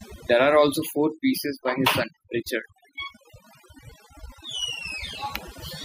There are also four pieces by his son, Richard.